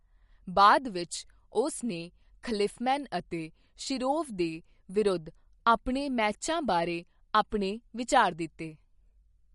ਬਾਅਦ ਵਿੱਚ, ਉਸਨੇ ਖਲੀਫਮੈਨ ਅਤੇ ਸ਼ਿਰੋਵ ਦੇ ਵਿਰੁੱਧ ਆਪਣੇ ਮੈਚਾਂ ਬਾਰੇ ਆਪਣੇ ਵਿਚਾਰ ਦਿੱਤੇ।